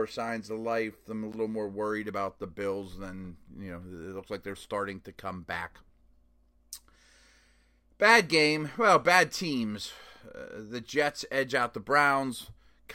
signs of life. I'm a little more worried about the Bills than, you know, it looks like they're starting to come back. Bad game. Well, bad teams. Uh, the Jets edge out the Browns.